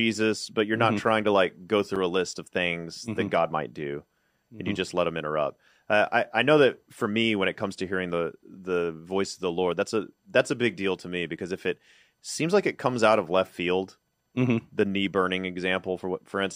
Jesus, but you're not mm-hmm. trying to like go through a list of things mm-hmm. that God might do, and mm-hmm. you just let Him interrupt. Uh, I I know that for me, when it comes to hearing the the voice of the Lord, that's a that's a big deal to me because if it seems like it comes out of left field, mm-hmm. the knee burning example for for